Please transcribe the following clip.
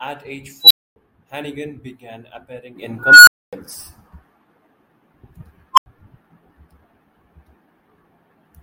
At age four, Hannigan began appearing in commercials.